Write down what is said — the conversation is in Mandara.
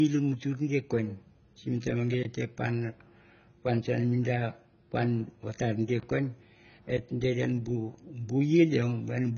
gil mutur ge i ken sim time gi te punche mi da vartari di ken et dere bu ie